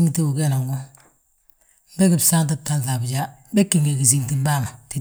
tiw wi gee nan woo, begí bsaanti btaanŧe a bijaa, bég gí ngi gíŋtim bàà ma, titi